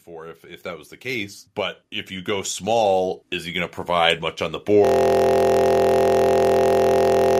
for if, if that was the case. But if you go small, is he going to provide much on the boards